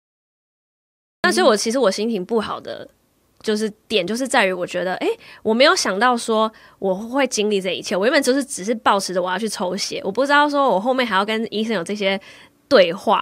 那所以我其实我心情不好的。就是点就是在于，我觉得，哎，我没有想到说我会经历这一切。我原本就是只是保持着我要去抽血，我不知道说我后面还要跟医生有这些对话，